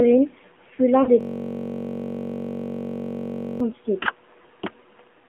fut l'un des scientifique.